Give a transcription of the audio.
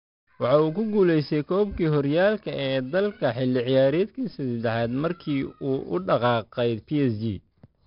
Waxa uu ku guuleystay koobkii horyaalka ee dalka xilli ciyaareedkiisii ​​seddexaad markii uu u dhaqaaqay PSG.